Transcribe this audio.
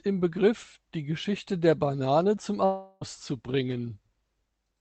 im Begriff, die Geschichte der Banane zum Abschluss zu bringen.